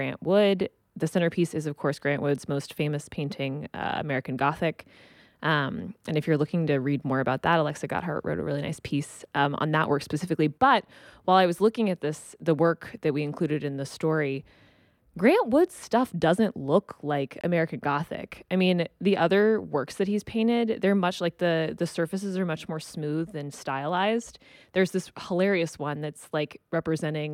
Grant Wood. The centerpiece is, of course, Grant Wood's most famous painting, uh, American Gothic. Um, and if you're looking to read more about that, Alexxa Gotthardt wrote a really nice piece um, on that work specifically. But while I was looking at this, the work that we included in the story, Grant Wood's stuff doesn't look like American Gothic. I mean, the other works that he's painted, they're much like the the surfaces are much more smooth and stylized. There's this hilarious one that's like representing